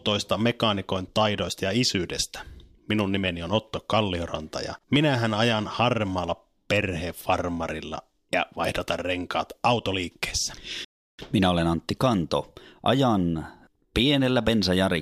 autoista, mekaanikoin taidoista ja isyydestä. Minun nimeni on Otto Kallioranta ja minähän ajan harmaalla perhefarmarilla ja vaihdata renkaat autoliikkeessä. Minä olen Antti Kanto. Ajan pienellä bensajariksella,